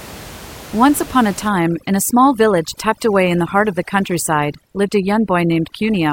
Once upon a time, in a small village tucked away in the heart of the countryside, lived a young boy named Cuneo.